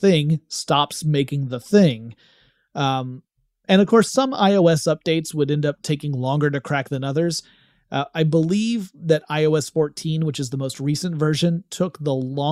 thing stops making the thing. Um, and of course, some iOS updates would end up taking longer to crack than others. Uh, I believe that iOS 14, which is the most recent version, took the